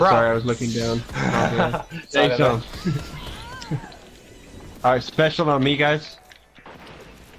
Bro. Sorry, I was looking down. Oh, Thanks, Tom. All right, special on me, guys.